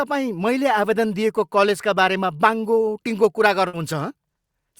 तपाईँ मैले आवेदन दिएको कलेजका बारे बाङ्गोटिङ्गो कुरा गर्नुहुन्छ, हँ?